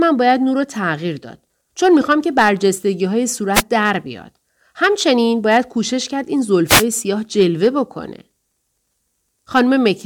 من باید نور رو تغییر داد چون میخوام که برجستگی های صورت در بیاد. همچنین باید کوشش کرد این زلفای سیاه جلوه بکنه. خانم مکی